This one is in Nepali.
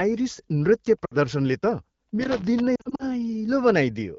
आइरिस नृत्य प्रदर्शनले त मेरो दिन नै रमाइलो बनाइदियो।